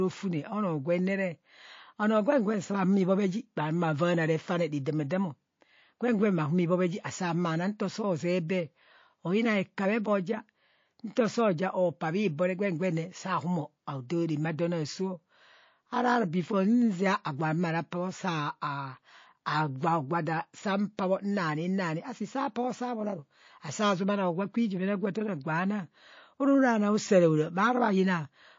otune onro gwennere onro gwen gwen saa bha humo ibhobheji bhavaana refaane roi damada mo, gwen gwen bha saa bha humo ibhobheji bhahumo bhana nto soo zee bee ayina ekabhe bhoja nto sooja opaa bhibo re gwen gwanre saa humo aathaa ramaadon aasoọ, araa, befoze nzia ma ra paa bho saa a a gwo hogwa that saa paa bho naa ani naa eni, asē saa paa bho saa bhoro aru saa zumano hogwa kwujumene athaa gwa anaa, ero ara ahanro usere ora maa ra bhayina